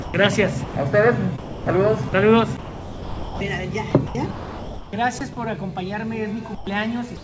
Gracias. A ustedes. Saludos. Saludos ya, Gracias por acompañarme, es mi cumpleaños,